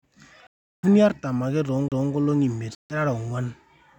nkalifuni artam ake too nkolongi imiet irara oonguan